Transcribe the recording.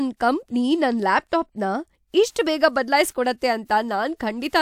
company ನನ್ ಲ್ಯಾಪ್‌ಟಾಪ್‌ನ ಇಷ್ಟ್ ಬೇಗ ಬದಲಾಯ್ಸ್‌ಕೊಡತ್ತೆ ಅಂತ ನಾನ್‌ ಖಂಡಿತ